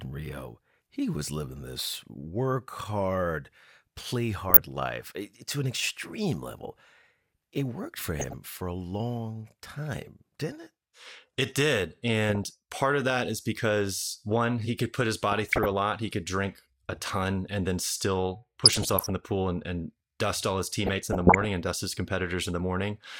in Rio, he was living this work hard, play hard life eh, to an extreme level. It worked for him for a long time, didn't it? It did. And part of that is because one, he could put his body through a lot. He could drink a ton and then still push himself in the pool and, and dust all his teammates in the morning and dust his competitors in the morning.